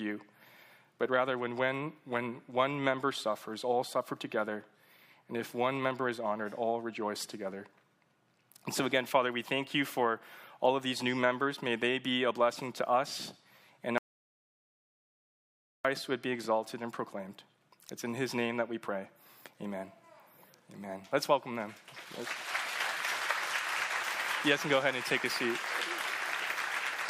you but rather when, when, when one member suffers, all suffer together. And if one member is honored, all rejoice together. And so, again, Father, we thank you for all of these new members. May they be a blessing to us and Christ would be exalted and proclaimed. It's in his name that we pray. Amen. Amen. Let's welcome them. Yes, and go ahead and take a seat.